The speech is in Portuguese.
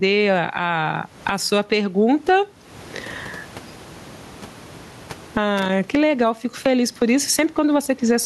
a, a, a sua pergunta. Ah, que legal, fico feliz por isso. Sempre quando você quiser